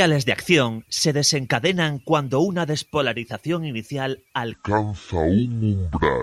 de acción se desencadenan cuando una despolarización inicial alcanza un "umbral".